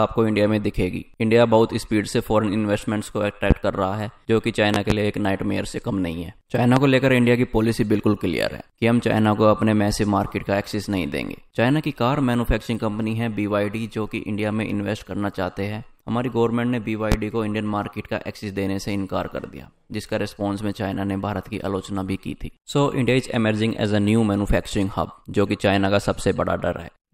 आपको इंडिया में दिखेगी इंडिया बहुत स्पीड से फॉरेन इन्वेस्टमेंट्स को अट्रैक्ट कर रहा है जो कि चाइना के लिए एक नाइट से कम नहीं है चाइना को लेकर इंडिया की पॉलिसी बिल्कुल क्लियर है कि हम चाइना को अपने मैसिव मार्केट का एक्सेस नहीं देंगे चाइना की कार मैन्युफैक्चरिंग कंपनी है बी जो कि इंडिया में इन्वेस्ट करना चाहते हैं हमारी गवर्नमेंट ने बी को इंडियन मार्केट का एक्सेस देने से इनकार कर दिया जिसका रिस्पॉन्स में चाइना ने भारत की आलोचना भी की थी so India is emerging as a new manufacturing hub जो कि चाइना का सबसे बड़ा डर है